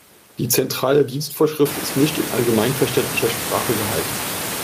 Die Zentrale Dienstvorschrift ist nicht in allgemeinverständlicher Sprache gehalten.